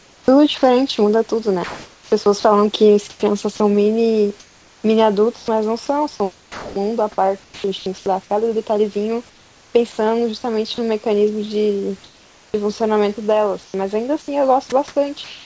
Tudo diferente, muda tudo, né? As pessoas falam que as crianças são mini, mini adultos, mas não são, são um mundo à parte que a gente tem que estudar cada detalhezinho, pensando justamente no mecanismo de, de funcionamento delas. Mas ainda assim eu gosto bastante.